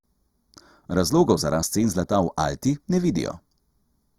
Razlogov za rast cen zlata v Alti ne vidijo.